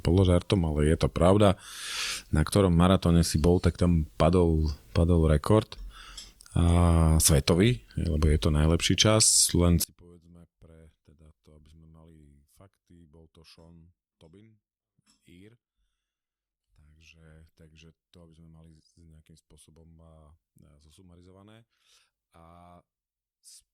položartom, ale je to pravda, na ktorom maratóne si bol, tak tam padol, padol rekord a svetový, lebo je to najlepší čas, len si povedzme pre teda to, aby sme mali fakty, bol to Sean Tobin, Ír, takže, takže to, aby sme mali s nejakým spôsobom a, a zosumarizované. A